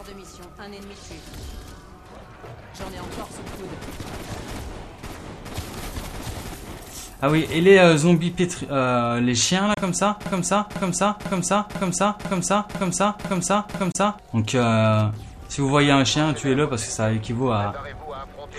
de mission, un ennemi tué. J'en ai encore sous coude. Ah oui, et les euh, zombies pétri... Euh, les chiens là comme ça Donc, euh, si vous voyez un chien, tuez-le parce que ça équivaut à